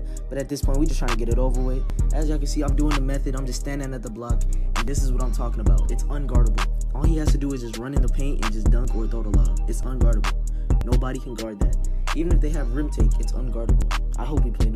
that, but at this point, we're just trying to get it over with. As y'all can see, I'm doing the method. I'm just standing at the block, and this is what I'm talking about. It's unguardable. All he has to do is just run in the paint and just dunk or throw the lob. It's unguardable. Nobody can guard that. Even if they have rim take, it's unguardable. I hope we play